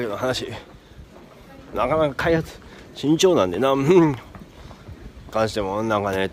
けの話なかなか開発慎重なんでなうん関してもなんかね